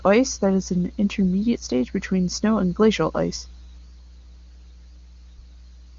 ice that is at an intermediate stage between snow and glacial ice.